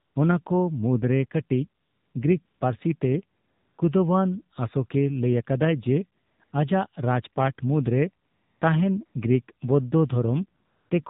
ᱚᱱᱟᱠᱚ ᱢᱩᱫᱽᱨᱮ ᱠᱟᱴᱤᱪ ᱜᱨᱤᱠ ᱯᱟᱹᱨᱥᱤ ᱛᱮ ᱠᱩᱸᱫᱟᱹᱣᱟᱱ, ᱚᱥᱳᱠᱮ ᱞᱟᱹᱭ ᱟᱠᱟᱫᱟᱭ ᱡᱮ ᱟᱡᱟᱜ ᱨᱟᱡᱽᱯᱟᱴ ᱢᱩᱫᱽᱨᱮ ᱛᱟᱦᱮᱱ ᱜᱨᱤᱠᱠᱚ ᱵᱳᱫᱽᱫᱷᱚ ᱫᱷᱚᱨᱚᱢ ᱛᱮᱠᱚ